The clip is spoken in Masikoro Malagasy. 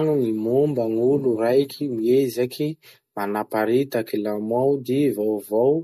gny momba gn'olo raiky miezaky manaparitaky lamody vaovao